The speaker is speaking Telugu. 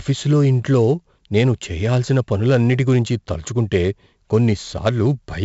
ఆఫీసులో, ఇంట్లో నేను చేయాల్సిన పనులన్నిటి గురించి తలచుకుంటే కొన్నిసార్లు